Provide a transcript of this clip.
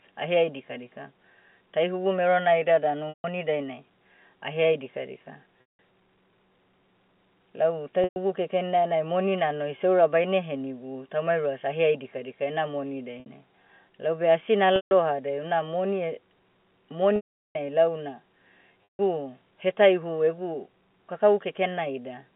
aheai dikadika. Taihugu merona ida danu moni dainai, aheai dikadika. Lau taihugu keken na enai moni nanoi seura baine henigu taumai ruas aheai dikadika ina moni dainai. Laube asi nalalohadai una moni eh- moni dainai launa, egu, hetaihu egu, kakagu keken na ida,